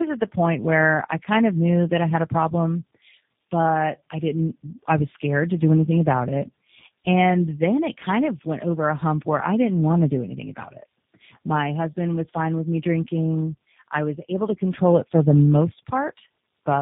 was at the point where I kind of knew that I had a problem, but I didn't I was scared to do anything about it. And then it kind of went over a hump where I didn't want to do anything about it. My husband was fine with me drinking. I was able to control it for the most part. But